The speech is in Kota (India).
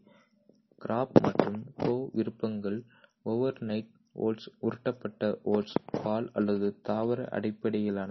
கிராப் மற்றும் கோ விருப்பங்கள் overnight oats உருட்டப்பட்ட ஓட்ஸ், பால் அல்லது தாவர அடிப்படையிலான